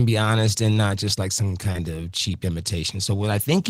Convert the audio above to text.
be honest and not just like some kind of cheap imitation. So what I think